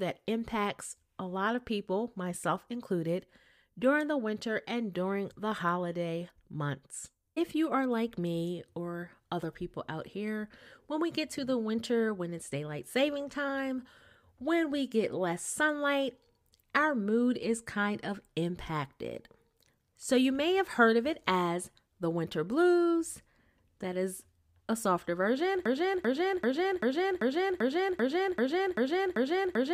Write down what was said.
that impacts a lot of people, myself included, during the winter and during the holiday months. If you are like me or other people out here, when we get to the winter, when it's daylight saving time, when we get less sunlight, our mood is kind of impacted. So, you may have heard of it as the winter blues, that is a softer version,